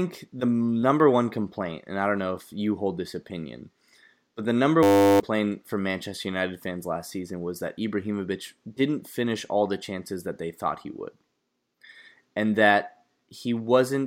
the number one complaint, and I don't know if you hold this opinion, but the number complaint from Manchester United fans last season was that Ibrahimovic didn't finish all the chances that they thought he would. And that he wasn't